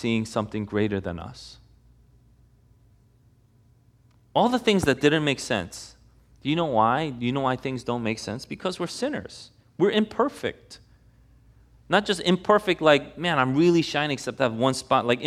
seeing something greater than us. All the things that didn't make sense. Do you know why? Do you know why things don't make sense? Because we're sinners, we're imperfect. Not just imperfect, like, man, I'm really shining except I have one spot, like